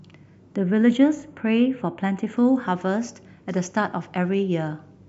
the villagers pray for plentiful harvest at the start of every year